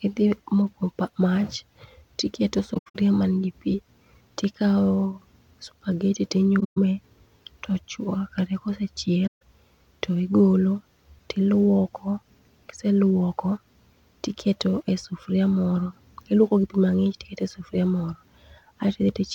idhi moko mach tiketo sufuria[css] man gi pi tikawo supergeti tinyume tochuakre kosechiek to igolo tiluoko kiseluoko, tiketo e sufuria moro, iluoko gi pi mang'ich tikete sufuria moro, ae to idhi